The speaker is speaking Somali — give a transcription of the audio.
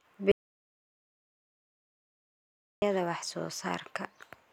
tayada wax soo saarka.